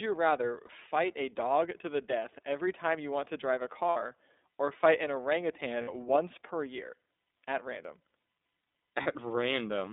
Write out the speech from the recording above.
you rather fight a dog to the death every time you want to drive a car or fight an orangutan once per year at random? At random?